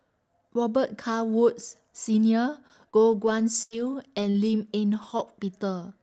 Robet Carr Woods Senior Goh Guan Siew and Lim Eng Hock Peter